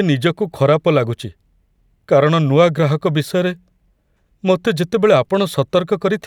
ନିଜକୁ ଖରାପ ଲାଗୁଛି କାରଣ ନୂଆ ଗ୍ରାହକ ବିଷୟରେ ମୋତେ ଯେତେବେଳେ ଆପଣ ସତର୍କ କରିଥିଲେ,